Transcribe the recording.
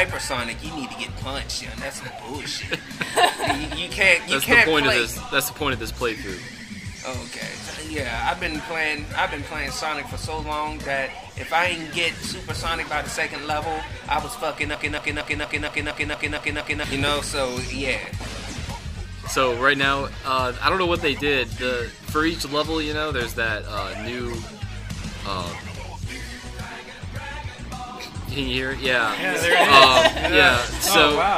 hypersonic, you need to get punched, and That's some bullshit. you, you, can't. You that's can't the point play. of this. That's the point of this playthrough. Okay. Yeah, I've been playing. I've been playing Sonic for so long that if I didn't get supersonic by the second level, I was fucking you know. So yeah. So right now, uh, I don't know what they did. The for each level, you know, there's that uh, new. Uh, can you hear? Yeah. Yeah. Um, yeah. yeah. So. Oh, wow.